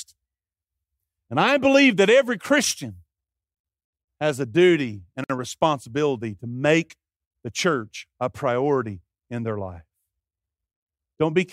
And I believe that every Christian has a duty and a responsibility to make the church a priority in their life. Don't be